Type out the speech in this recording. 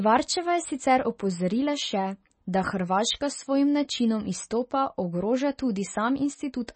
Švarčeva je sicer opozorila še, da Hrvaška s svojim načinom izstopa ogroža tudi sam institut